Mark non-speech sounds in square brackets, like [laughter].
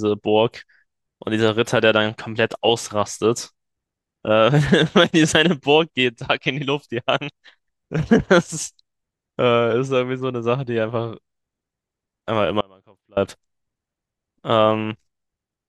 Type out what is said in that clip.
Burg und dieser Ritter, der dann komplett ausrastet, äh, [laughs] wenn die seine Burg jeden Tag in die Luft jagen. [laughs] Das ist Äh, ist irgendwie so eine Sache, die einfach einmal immer bleibt. Ähm,